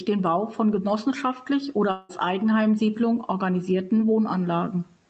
den Bau von genossenschaftlich oder als Eigenheimsiedlung organisierten Wohnanlagen.